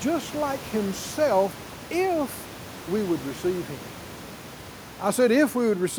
just like Himself, if we would receive Him. Amen. I said, if we would